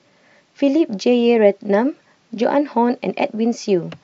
Philip Jeyaretnam Joan Hon and Edwin Siew